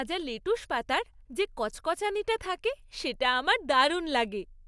তাজা লেটুস পাতার যে কচকচানিটা থাকে, সেটা আমার দারুণ লাগে।